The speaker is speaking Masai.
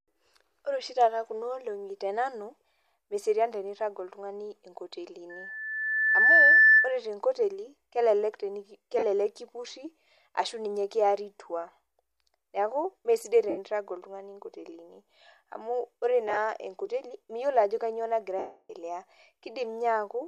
Ore oshi taata kuna olonki tenanu, meserian tenirag oltungani inkotelini. Amu ore tenkoteli kelelek kipuri ashu arashu ninye kiari tua. Neeku mesidai tenirag oltungani inkotelini, amu ore naa enkoteli miyiolo ajo kanyio nagira aendelea. Kidim ninye aaku